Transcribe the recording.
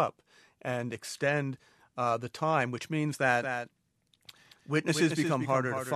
up and extend uh, the time, which means that witnesses become harder to